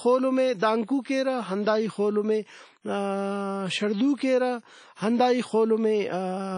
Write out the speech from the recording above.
خولمے دانکو کیرہ ہنداہی خولمے شڑدو کیرہ ہنداہی خولمے